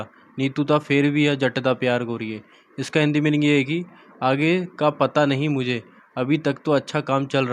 नीतू था फिर भी यह जट था प्यार गोरिए इसका हिंदी मीनिंग ये है कि आगे का पता नहीं मुझे अभी तक तो अच्छा काम चल